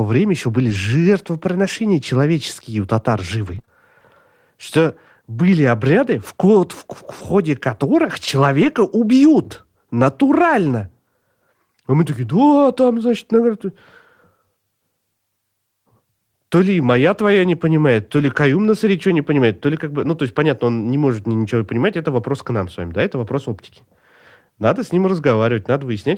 время еще были жертвоприношения человеческие у татар живы. Что были обряды, в, код, в, в ходе которых человека убьют. Натурально. А мы такие, да, там, значит, наград то ли моя твоя не понимает, то ли Каюм нас или что не понимает, то ли как бы... Ну, то есть, понятно, он не может ничего понимать, это вопрос к нам с вами, да, это вопрос оптики. Надо с ним разговаривать, надо выяснять,